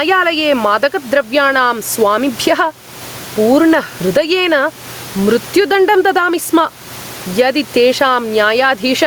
न्यायालये मादकद्रव्याणां स्वामिभ्यः पूर्णहृदयेन मृत्युदण्डं ददामि स्म यदि तेषां न्यायाधीशः